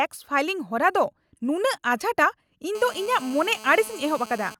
tax filing ᱦᱚᱨᱟ ᱫᱚ ᱱᱩᱱᱟᱹᱜ ᱟᱡᱷᱟᱴᱼᱟ, ᱤᱧ ᱫᱚ ᱤᱧᱟᱜ ᱢᱚᱱᱮ ᱟᱹᱲᱤᱥᱤᱧ ᱮᱦᱚᱵ ᱟᱠᱟᱫᱟ